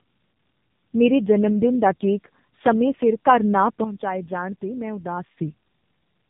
ਮੇਰੇ ਜਨਮਦਿਨ ਦਾ ਕੇਕ ਸਮੇਂ ਸਿਰ ਘਰ ਨਾ ਪਹੁੰਚਾਏ ਜਾਣ 'ਤੇ ਮੈਂ ਉਦਾਸ ਸੀ।